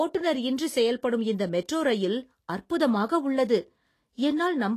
ஓட்டுநர் இன்றி செயல்படும் இந்த மெட்ரோ இரயில் அற்புதமாக உள்ளது. என்னால்